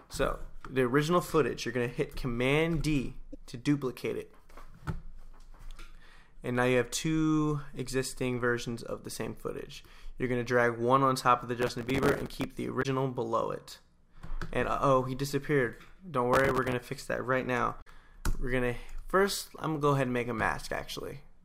so the original footage, you're going to hit Command D to duplicate it. And now you have two existing versions of the same footage. You're going to drag one on top of the Justin Bieber and keep the original below it. And uh oh, he disappeared. Don't worry, we're going to fix that right now. We're going to, first, I'm going to go ahead and make a mask actually.